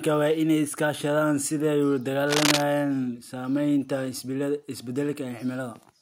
waa in ay iska kaashadaan sidii ay ula dagaallami lahaayeen saamaynta isbeddelka cimilada.